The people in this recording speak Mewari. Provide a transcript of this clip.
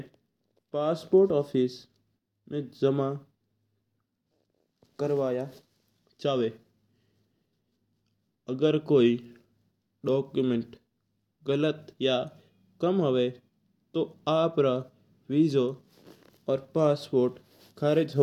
Passport office में जमा करवाया जाव। अगर कोई डोक्यूमेंट या कोई कागज कम हुआ तो आपरी वीज़ा कैंसल हो